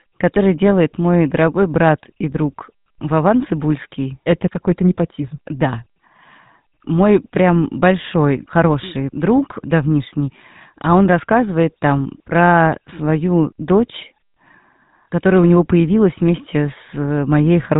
Который делает мой дорогой брат и друг Вован Цибульский. Это какой-то непотизм. Да. Мой прям большой, хороший друг давнишний, а он рассказывает там про свою дочь которая у него появилась вместе с э, моей хорошей